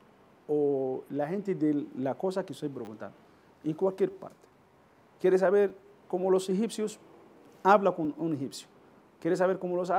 o la gente de la cosa que estoy preguntando, en cualquier parte. Quiere saber cómo los egipcios, habla con un egipcio. Quiere saber cómo los